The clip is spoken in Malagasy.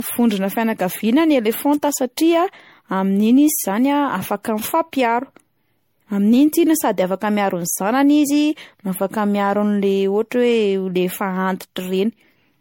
vondrona fianakaviana ny elefanta satria amin'iny izy zany afaka mifampiaro, amin'iny tsinona sady afaka miaro ny zanany izy no afaka miaro an'le ohatra hoe le efa antitra ireny,